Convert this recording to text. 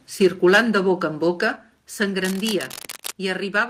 circulant de boca en boca, s'engrandia, i arribava